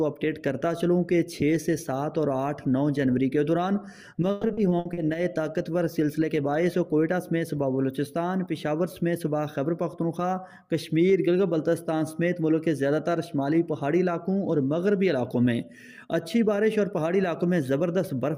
update करता चलूँ कि छः से सात और आठ नौ जनवरी के दौरान मगरबी हवाओं के नए ताकतवर सिलसिले के बायस और कोयटा समेत सुबह बलोचिस्तान पिशावर समेत सुबह खैबर पख्तनखा कश्मीर गिलगत बल्तस्तान समेत मुल्क के ज़्यादातर शुमाली पहाड़ी इलाकों और मगरबी इलाकों में अच्छी बारिश और पहाड़ी इलाकों में ज़बरदस्त